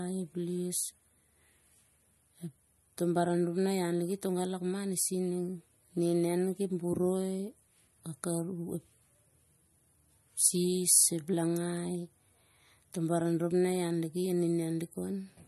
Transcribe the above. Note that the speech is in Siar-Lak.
ep lesh, toh baran na ian liki tong lakman isining. Ep baran rop ngaki ep boroi ep sis ep langai. Toh baran rop nah ian liki a nenen lik on.